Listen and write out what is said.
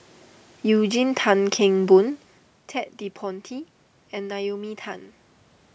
Eugene Tan Kheng Boon Ted De Ponti and Naomi Tan